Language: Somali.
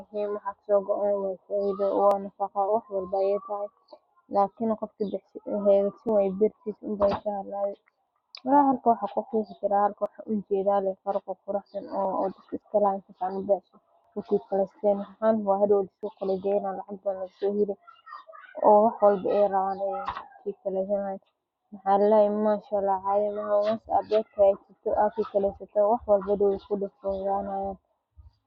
oo teknoolajiyada.